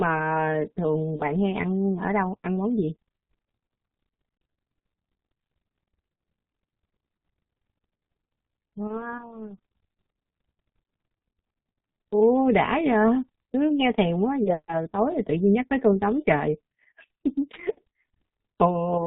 Mà thường bạn hay ăn ở đâu, ăn món gì? Wow. Ồ, đã giờ, cứ nghe thèm quá giờ tối rồi tự nhiên nhắc tới cơm tấm trời. Ồ,